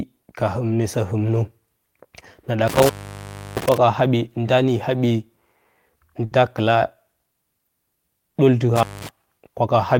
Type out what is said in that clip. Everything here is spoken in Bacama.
ka hɨmne, sə hɨmnə na ɗaka kwaka haɓye, hɨn ta ni haɓye hɨn ta kɨla ɗoltɨ kwaka